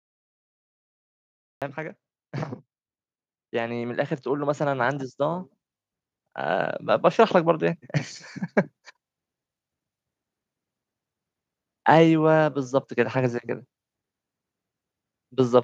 فاهم حاجة يعني من الاخر تقول له مثلا عندي صداع آه ب- بشرح لك برضو يعني ايوه بالظبط كده حاجة زي كده بالظبط